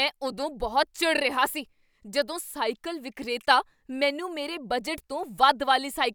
ਮੈਨੂੰ ਉਦੋਂ ਬਹੁਤ ਚਿੜ੍ਹ ਰਿਹਾ ਸੀ ਜਦੋਂ ਸਾਈਕਲ ਵਿਕਰੇਤਾ ਮੈਨੂੰ ਮੇਰੇ ਬਜਟ ਤੋਂ ਵੱਧ ਵਾਲੀ ਸਾਈਕਲ